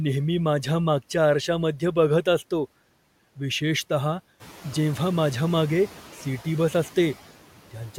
नेहमी माझ्या मागच्या आरशामध्ये बघत असतो, विशेषतहा जेव्हा माझ्या मागे सिटी बस असते. त्यांच्याकडे